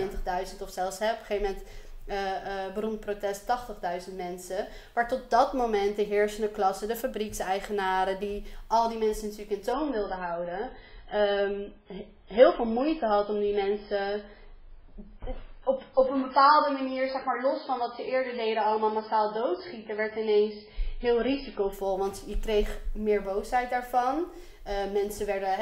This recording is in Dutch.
20.000 of zelfs hè, op een gegeven moment. Eh, eh, beroemd protest 80.000 mensen. Maar tot dat moment de heersende klasse, de fabriekseigenaren, die al die mensen natuurlijk in toon wilden houden, Ehm, heel veel moeite had om die mensen op, op een bepaalde manier, zeg maar los van wat ze eerder deden, allemaal massaal doodschieten, werd ineens heel risicovol. Want je kreeg meer boosheid daarvan. Eh, mensen werden,